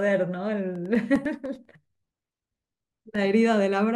arder, ¿no? El- la herida de la